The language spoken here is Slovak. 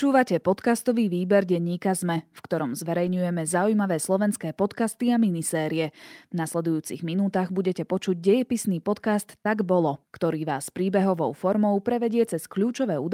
Počúvate podcastový výber denníka ZME, v ktorom zverejňujeme zaujímavé slovenské podcasty a minisérie. V nasledujúcich minútach budete počuť dejepisný podcast Tak bolo, ktorý vás príbehovou formou prevedie cez kľúčové